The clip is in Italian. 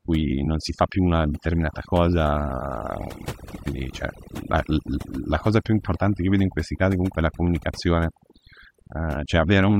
cui non si fa più una determinata cosa. Mhmm, quindi, cioè, la, la cosa più importante che vedo in questi casi comunque è la comunicazione eh, cioè avere